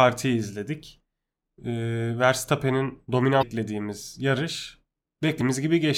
Parti'yi izledik. Ee, Verstappen'in dominant beklediğimiz yarış beklediğimiz gibi geçti.